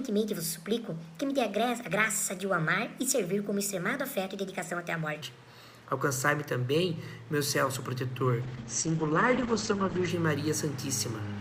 ardentemente vos suplico que me dê a, graça de o amar e servir como extremado afeto e dedicação até a morte. Alcançai-me também, meu Celso protetor, singular devoção à Virgem Maria Santíssima